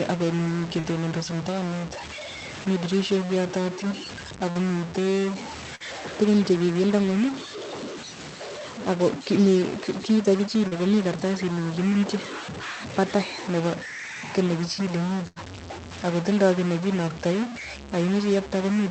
ak komii biik chetonondos en taban yoton, Mii tirishok cheyototin ak komiten tukun chekokinde ngweny ak mii kiiton kochile komii kartasit nekikiminchi batai kii nekichile en yuton ak kotindo kii nekinoktoe Yoon imoche iyokte komii